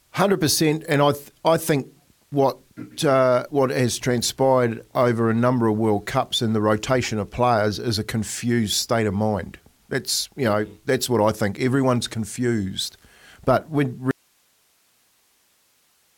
100%. And I, th- I think what uh, what has transpired over a number of World Cups and the rotation of players is a confused state of mind. That's you know that's what I think. Everyone's confused, but when